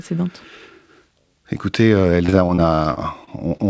précédentes Écoutez, euh, Elsa, on,